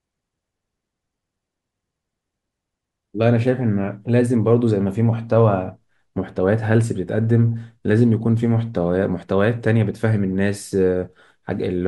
والله انا شايف ان لازم برضو زي ما في محتوى محتويات هلس بتتقدم لازم يكون في محتويات محتويات تانية بتفهم الناس آه، حاجة اللي